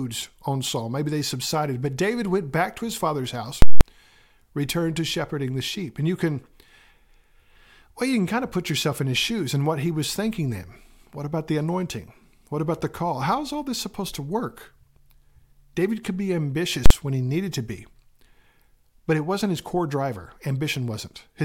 moods on Saul, maybe they subsided. But David went back to his father's house, returned to shepherding the sheep. And you can, well, you can kind of put yourself in his shoes and what he was thinking then. What about the anointing? What about the call? How is all this supposed to work? David could be ambitious when he needed to be, but it wasn't his core driver. Ambition wasn't. His